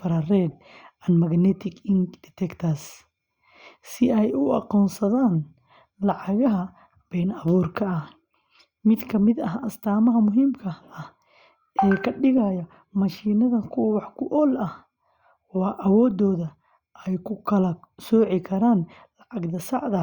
infrared, and magnetic ink detectors si ay u aqoonsadaan lacagaha been abuurka ah. Mid ka mid ah astaamaha muhiimka ah ee ka dhigaya mashiinnadan kuwo wax ku ool ah waa awooddooda ay ku kala sooci karaan lacagta saxda